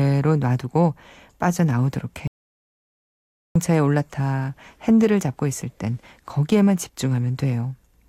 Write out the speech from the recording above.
그대로 놔두고 빠져나오도록 자동차에 올라타 핸들을 잡고 있을 땐 거기에만 집중하면 돼요.